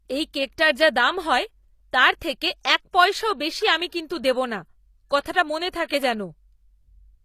এই কেকটার যা দাম হয় তার থেকে এক পয়সাও বেশি আমি কিন্তু দেবো না! কথাটা মনে থাকে যেন!